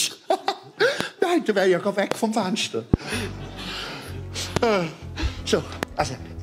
Nein, der wäre ja weg vom Fenster. Äh, so, also,